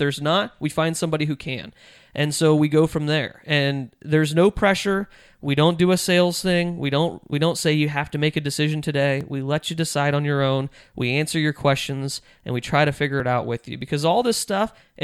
there's not, we find somebody who can. And so we go from there. And there's no pressure. We don't do a sales thing. We don't we don't say you have to make a decision today. We let you decide on your own. We answer your questions and we try to figure it out with you because all this stuff,